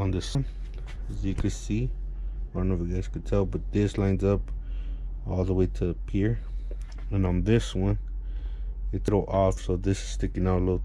on this one as you can see I don't know if you guys could tell, but this lines up all the way to the pier. And on this one, it's little off, so this is sticking out a little